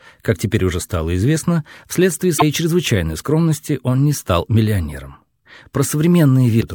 Как теперь уже стало известно, вследствие своей чрезвычайной скромности он не стал миллионером. Про современные виды компьютерных